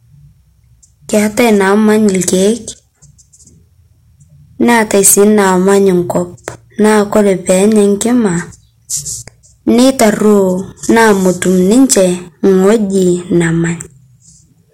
.Keetae namany irkiek , neetae sii namany kop naa ore peenya enkima nintaruo namut ninche ingweji nemany